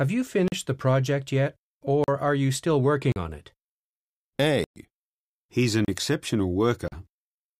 Have you finished the project yet, or are you still working on it? A. He's an exceptional worker.